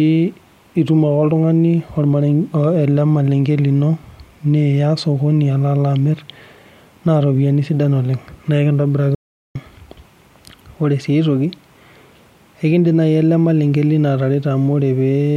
etum ake oltung'ani ele malenge lino Niya sokoni aloo amir naa eropiani sidan oleng naa ekintoburaki ore sii aitoki naa ekidim naaji ele malenge lino pee